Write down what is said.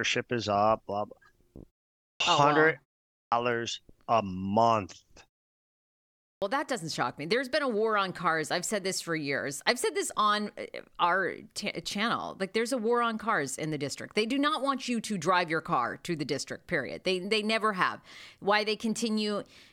ridership is up. Blah. blah. Oh, hundred dollars a month. well, that doesn't shock me. There's been a war on cars. I've said this for years. I've said this on uh, our t- channel. Like, there's a war on cars in the district. They do not want you to drive your car to the district. Period. They they never have. Why they continue?